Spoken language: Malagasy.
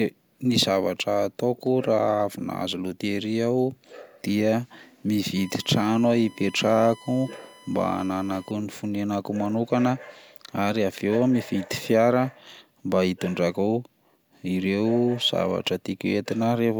Re- ny zavatra ataoko raha avy nahazo loteria aho dia mividy trano aho hipetrahako mba hananako ny fonenako manokana ary avy eo mividy fiara mba hitondrako ireo zavatra tiako ho entina revo